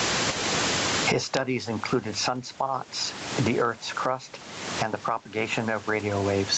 His studies included sunspots, the Earth's crust, and the propagation of radio waves.